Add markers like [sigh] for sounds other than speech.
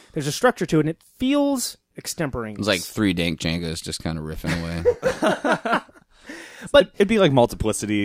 there's a structure to it and it feels extemporaneous It's like three dank jangos just kind of riffing away. [laughs] but it'd be like multiplicity